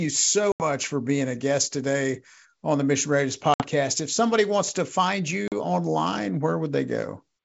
you so much for being a guest today on the Mission Readiness podcast. If somebody wants to find you online, where would they go?